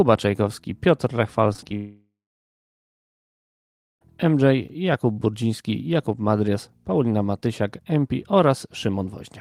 Kuba Czajkowski, Piotr Rachwalski, MJ, Jakub Burdziński, Jakub Madrias, Paulina Matysiak, MP oraz Szymon Woźniak.